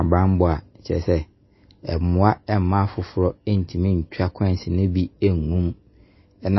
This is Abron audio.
banbɔ a kyerɛ sɛ ɛmmoa ɛmma afoforɔ ntumi ntwa coins no bi ɛgu mu.